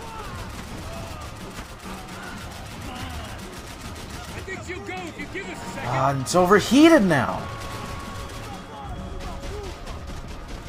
uh, it's overheated now.